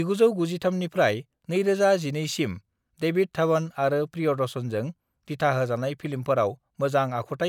1993 निफ्राय 2012सिम डेविड धवन आरो प्रियदर्शनजों दिथाहोजानाय फिल्मफोराव मोजां आखुथाय